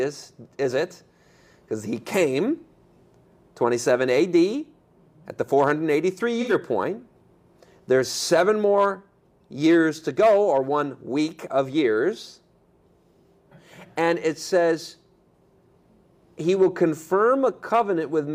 is, is it? Because he came 27 AD at the 483 year point. There's seven more years to go, or one week of years. And it says, he will confirm a covenant with